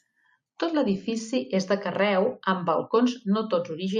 Tot l'edifici és de carreu amb balcons no tots